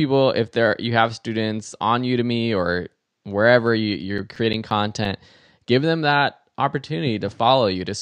people, if there you have students on Udemy or wherever you, you're creating content, give them that opportunity to follow you, to